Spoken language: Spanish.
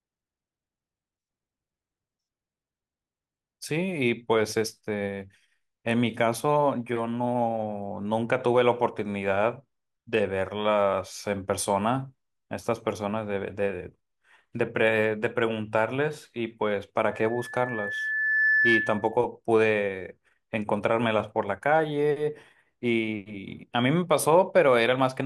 Sí, y pues este, en mi caso yo no, nunca tuve la oportunidad de verlas en persona, estas personas de de, de, pre- de preguntarles y pues para qué buscarlas. Y tampoco pude encontrármelas por la calle. Y a mí me pasó, pero eran más que